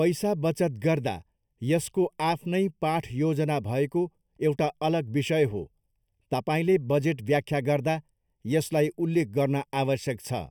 पैसा बचत गर्दा यसको आफ्नै पाठयोजना भएको एउटा अलग विषय हो, तपाईँले बजेट व्याख्या गर्दा यसलाई उल्लेख गर्न आवश्यक छ।